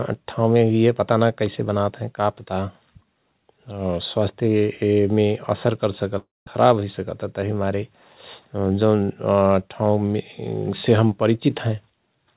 ठाउँमे हुईहय पता नाय कैसे बनात हय का पता स्वास्थ्य यमे असर करसकतहय खराव हुईसकत हय तहिमारे जौन ठाउंमेसे हम परिचित हयँ